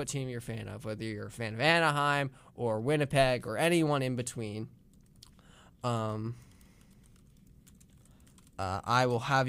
what team you're a fan of, whether you're a fan of Anaheim or Winnipeg or anyone in between, um, uh, I will have